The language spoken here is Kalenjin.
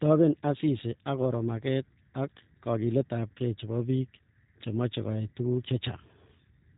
Kitoben Asisi akoro maget ak kogiletabkei chebo bik chemochei koyai tuguk chechang